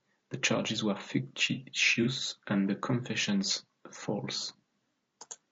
the charges were fictitious and the confessions false.